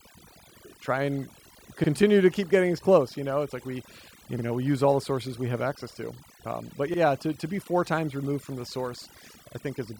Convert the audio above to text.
eh, try and continue to keep getting as close. You know, it's like we, you know, we use all the sources we have access to. Um, but yeah, to to be four times removed from the source, I think is a